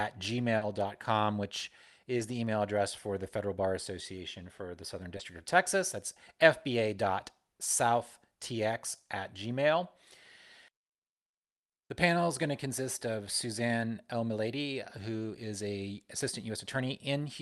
at gmail.com, which is the email address for the Federal Bar Association for the Southern District of Texas. That's fba.southtx at gmail. The panel is going to consist of Suzanne El Milady, who is a assistant U.S. attorney in